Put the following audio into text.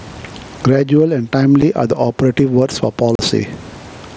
gradual and timely are the operative words for policy